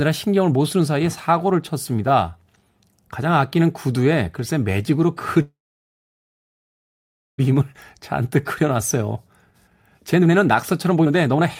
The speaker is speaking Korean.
신경을 못 쓰는 사이에 사고를 쳤습니다. 가장 아끼는 구두에 글쎄 매직으로 그림을 잔뜩 그려놨어요. 제 눈에는 낙서처럼 보이는데 너무나